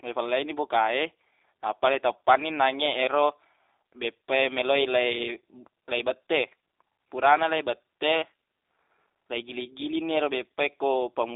leifellaini boka e nappa leiteppang ni naq e ero beppae meloq e lei- leibette. Purana leibette leigili-giling ni ero beppae ko